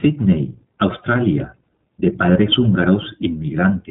Sídney, Australia, de padres húngaros inmigrantes.